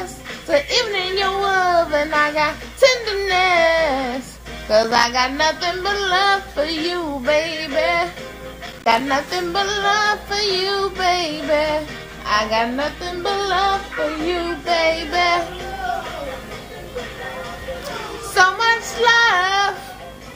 So even in your world, and I got tenderness. Cause I got nothing but love for you, baby. Got nothing but love for you, baby. I got nothing but love for you, baby.